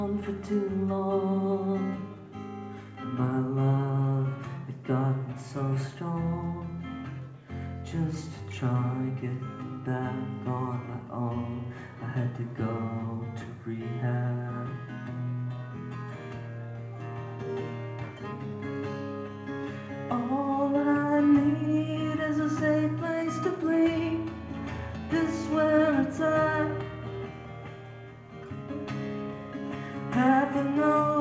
gone for too long My love had gotten so strong Just try to get back on my own I had to go to rehab All I need is a safe place to bleed This where it's at Having no